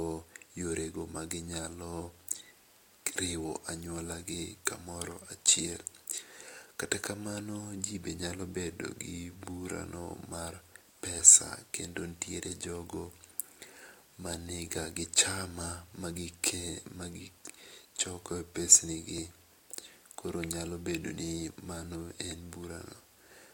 yore go ma gi nyalo riwo anyuola gi ka moro achiel. Kata kamano ji be nya bedo gi bura no mar pesa kendo nitiere jogo ma ni ga gi chama mag choko e pesni gi .Koro nyalo bedo ni mano en bura no.